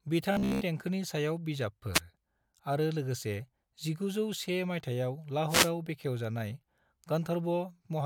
बिथांनि देंखोनि सायाव बिजाबफोर, आरो लोगोसे 1901 मायथाइयाव लाहौरआव बेखेव जानाय गंधर्व